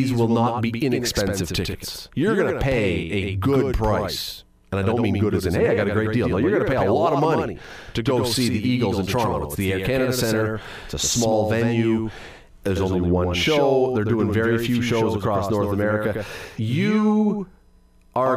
these will not be inexpensive tickets. You're going to pay a good price. And I don't mean good as in, hey, I got a great deal. No, you're going to pay a lot of money to go see the Eagles in Toronto. It's the Air Canada Centre, it's a small venue. There's only one show. They're doing very few shows across North America. You are